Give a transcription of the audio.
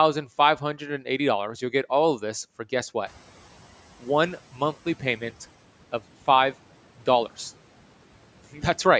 $2,580. You'll get all of this for guess what? One monthly payment of $5. That's right.